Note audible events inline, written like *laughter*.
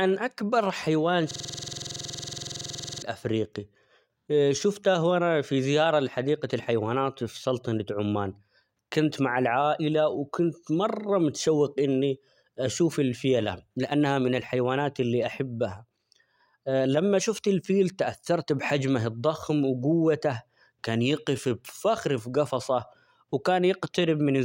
أكبر حيوان الأفريقي *hesitation* شفته وأنا في زيارة لحديقة الحيوانات في سلطنة عمان كنت مع العائلة، وكنت مرة متشوق إني أشوف الفيلة لأنها من الحيوانات اللي أحبها *hesitation* لما شفت الفيل تأثرت بحجمه الضخم وقوته كان يقف بفخر في قفصه، وكان يقترب من